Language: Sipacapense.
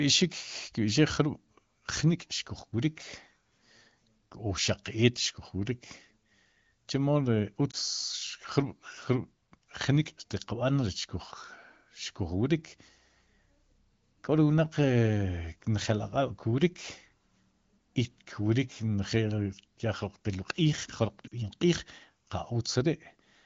xb'i'xik kb'ixik jrub' xkuj wrik o xaq eet xkuj wrik, chemo ri utz jrub' jrub' jnik' xtiq b'aan rech xkuj wrik, k'o ri wnaq e njeel aq'ab'kwrik, i kwrik ya njeel jroq ya teluul q'iij jroq tb'iin q'iij, qa utz ri'